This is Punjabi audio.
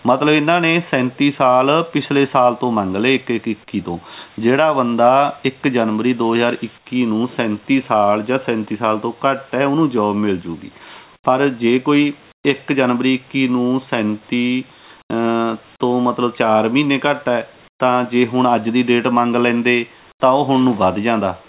ਮਤਲਬ ਇਹਨਾਂ ਨੇ 37 ਸਾਲ ਪਿਛਲੇ ਸਾਲ ਤੋਂ ਮੰਗ ਲਏ 1121 21 ਤੋਂ ਜਿਹੜਾ ਬੰਦਾ 1 ਜਨਵਰੀ 2021 ਨੂੰ 37 ਸਾਲ ਜਾਂ 37 ਸਾਲ ਤੋਂ ਘੱਟ ਹੈ ਉਹਨੂੰ ਜੌਬ ਮਿਲ ਜੂਗੀ ਪਰ ਜੇ ਕੋਈ 1 ਜਨਵਰੀ 21 ਨੂੰ 37 ਤੋਂ ਮਤਲਬ 4 ਮਹੀਨੇ ਘੱਟ ਹੈ ਤਾਂ ਜੇ ਹੁਣ ਅੱਜ ਦੀ ਡੇਟ ਮੰਗ ਲੈਂਦੇ ਤਾਂ ਉਹ ਹੁਣ ਨੂੰ ਵੱਧ ਜਾਂਦਾ